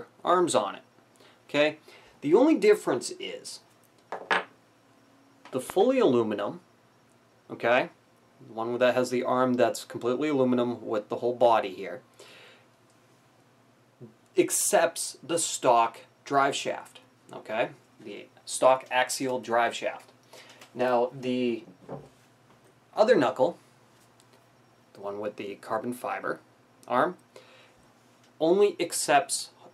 arms on it. Okay, the only difference is the fully aluminum, okay, the one that has the arm that's completely aluminum with the whole body here, accepts the stock drive shaft, okay, the stock axial drive shaft. Now the other knuckle, the one with the carbon fiber arm, only accepts